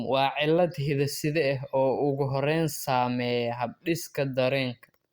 waa cillad hidde-side ah oo ugu horrayn saameeya habdhiska dareenka.